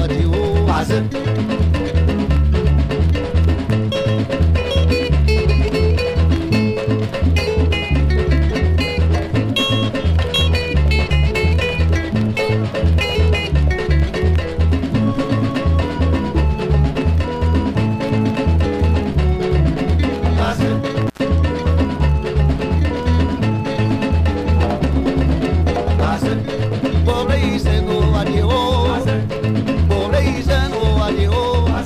badele, oh, aze.